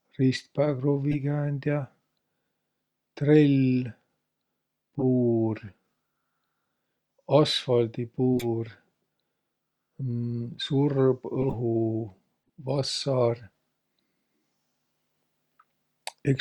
ristpääkruvvikäändjä, trell, puur, asfaldipuur, surbõhuvassar,